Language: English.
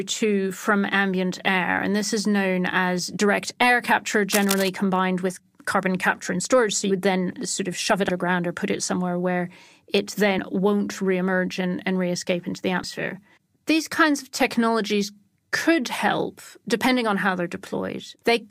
CO2 from ambient air. And this is known as direct air capture, generally combined with carbon capture and storage. So would then sort of shove it underground or put it somewhere where it then won't reemerge and, and re-escape into the atmosphere. These kinds of technologies could help, depending on how they're deployed, they